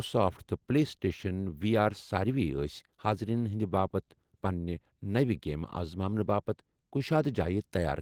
Microsoft, تہٕ PlayStation V R سٲروٕےٲسۍ حاضرینَن ہندِ باپت پنٕنہ نوِ گیمہٕ آزماونہٕ باپت کشادہ جایہِ تیار